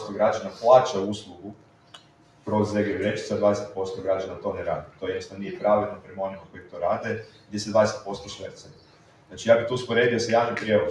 građana plaća uslugu kroz ZGV Vrećica, a 20% građana to ne radi. To jednostavno nije pravilno, prema onima koji to rade, gdje se 20% švercaju. Znači ja bih tu usporedio sa javnim prijevozom.